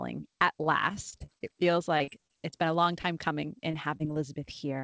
at last. It feels like it's been a long time coming in having Elizabeth here.